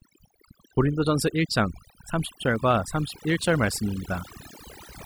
고린도전서 1장 30절과 31절 말씀입니다.